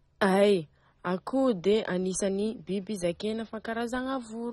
Ai, akoho dia agnisany biby zakena fa karazagna vorogna.